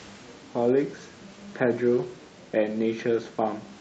Horlicks Pedro and Nature's Farm